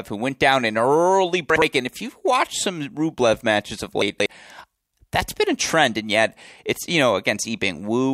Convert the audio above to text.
who went down in early break. And if you've watched some Rublev matches of late, that's been a trend, and yet it's you know against Yibing Wu,